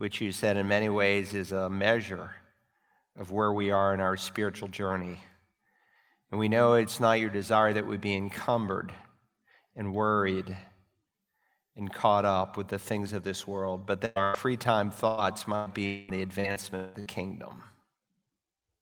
which you said in many ways is a measure of where we are in our spiritual journey. And we know it's not your desire that we be encumbered and worried and caught up with the things of this world, but that our free time thoughts might be the advancement of the kingdom.